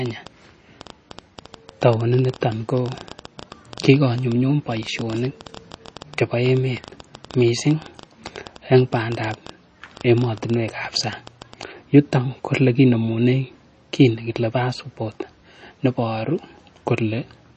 Kenya. Taoninito ko kigonyumnyum boisiionik chebo emet mising en bandab emotinwek ab sang. Yuton ko ele kinemunen kiy nekile passport neboru ole